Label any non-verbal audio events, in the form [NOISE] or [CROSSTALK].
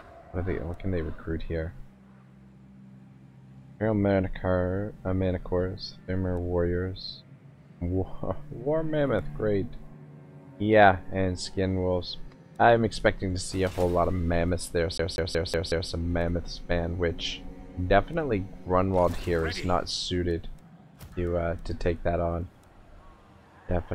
What, they, what can they recruit here? Imperial Manicar, uh, Manicores, Fimir Warriors, War, [LAUGHS] War Mammoth, great. Yeah, and Skin Wolves. I'm expecting to see a whole lot of mammoths there, some mammoth span, which definitely Grunwald here is not suited to uh, to take that on.